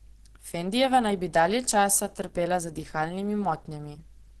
Fendijeva naj bi dalje časa trpela za dihalnimi motnjami.